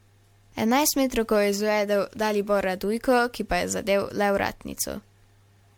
Enajstmetrovko je izvedel Dalibor Radujko, ki pa je zadel le vratnico.